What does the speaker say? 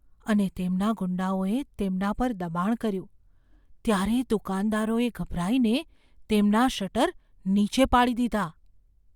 અને તેમના ગુંડાઓએ તેમના પર દબાણ કર્યું ત્યારે દુકાનદારોએ ગભરાઈને તેમના તમામ શટર નીચે પાડી દીધા.